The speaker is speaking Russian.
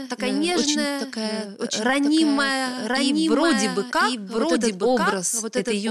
такая нежная, э, очень такая э, ранимая, и вроде бы как вот этот